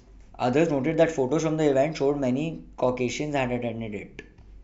others noted that photos from the event showed many Caucasians had attended it